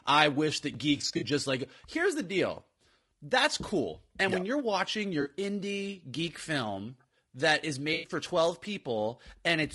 I wish that geeks could just like." Here's the deal. That's cool. And yeah. when you're watching your indie geek film that is made for 12 people and it's